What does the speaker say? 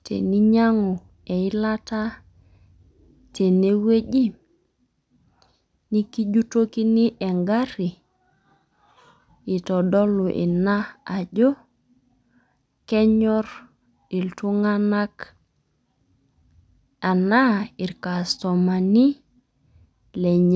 teninyangu eilata tenewueji nikijutokini egari eitodolu ina ajo kenyor iltunganak, enaa irkastumani lenye.